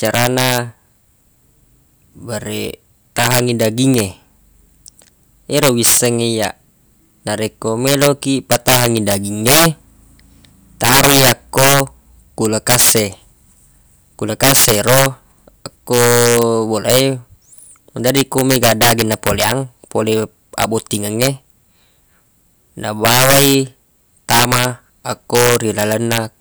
carana bareq tahangngi dagingnge ero wissengnge iyyaq narekko meloq kiq patahangngi dagingnge taroi yakko kulekas e kulekas ero akko bola emaderri ko mega daging napoleang pole abbottingnge nabawai tama akko ri lalenna